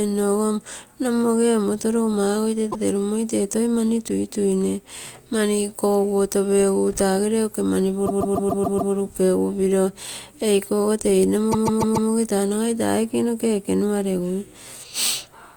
ogo nomoge omoto logomma ogo ite rerumoi tee toi mani tuituine, mani kokuotopegu taa gere oke mani porukegu piro eikogo tei nomoge nagai taa, nagai taa aike noke eke uaregui,